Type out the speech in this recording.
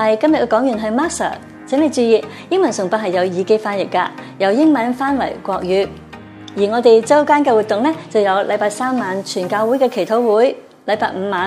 拜，今日嘅讲完系 m a s e a 请你注意，英文崇拜系有耳机翻译噶，由英文翻为国语。而我哋周间嘅活动咧，就有礼拜三晚全教会嘅祈祷会。礼拜五晚